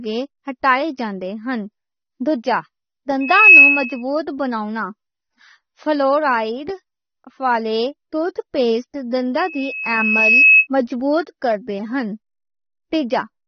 وی ہٹا دینے ہن۔ منہ دی بدبو، منہ نوں تازہ بناؤنا۔ فلورائیڈ والے ٹوتھ پیسٹ دے نال دی اینمل مضبوط ہے۔